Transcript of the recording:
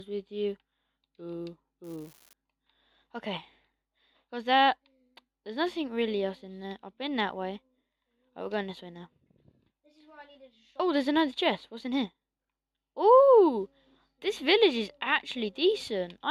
with you. Ooh. Ooh. Okay. Because that... There's nothing really else in there. I've been that way. Oh, we're going this way now. This oh, there's another chest. What's in here? Ooh! This village is actually decent. I